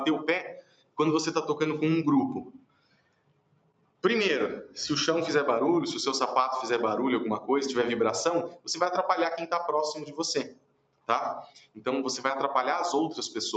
o pé quando você está tocando com um grupo? Primeiro, se o chão fizer barulho, se o seu sapato fizer barulho, alguma coisa, tiver vibração, você vai atrapalhar quem está próximo de você, tá? Então você vai atrapalhar as outras